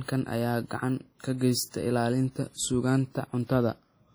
ayaa gacan ka geysta ilaalinta sugnaanta cuntada.